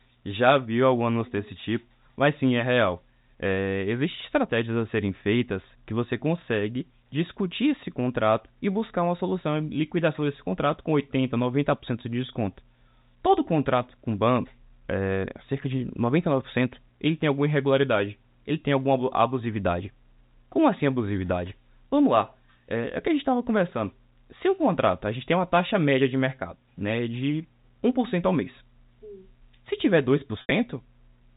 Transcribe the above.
já viu algum anúncio desse tipo, mas sim, é real. É, Existem estratégias a serem feitas que você consegue discutir esse contrato e buscar uma solução liquidação desse contrato com 80%, 90% de desconto. Todo contrato com banco, é, cerca de 99%, ele tem alguma irregularidade. Ele tem alguma abusividade. Como assim abusividade? Vamos lá. É, é o que a gente estava conversando. Se o contrato, a gente tem uma taxa média de mercado, né, de 1% ao mês. Sim. Se tiver 2%,